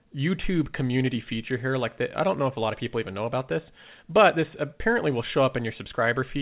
YouTube community feature here. Like, the, I don't know if a lot of people even know about this, but this apparently will show up in your subscriber feed